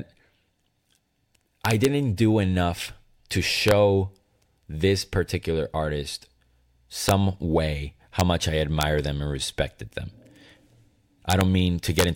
I didn't do enough to show this particular artist some way how much I admire them and respected them. I don't mean to get in